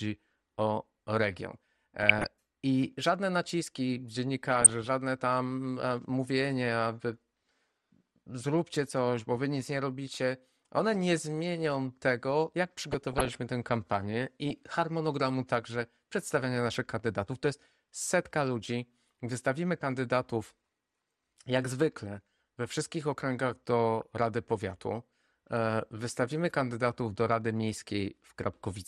o region. E, I żadne naciski dziennikarzy, żadne tam e, mówienie, aby zróbcie coś, bo wy nic nie robicie, one nie zmienią tego, jak przygotowaliśmy tę kampanię i harmonogramu także przedstawiania naszych kandydatów. To jest setka ludzi. Wystawimy kandydatów jak zwykle we wszystkich okręgach do Rady Powiatu, e, wystawimy kandydatów do Rady Miejskiej w Krapkowicach,